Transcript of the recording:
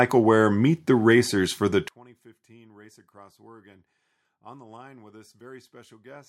Cyclewear Meet the Racers for the 2015 Race Across Oregon. On the line with this very special guest,